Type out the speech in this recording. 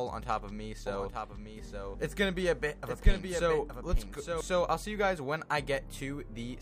on top of me, so it's gonna be a bit of a pain. So let's go. So I'll see you guys when I get to the